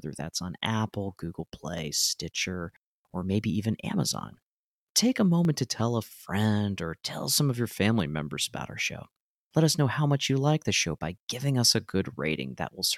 whether that's on Apple, Google Play, Stitcher, or maybe even Amazon. Take a moment to tell a friend or tell some of your family members about our show. Let us know how much you like the show by giving us a good rating. That will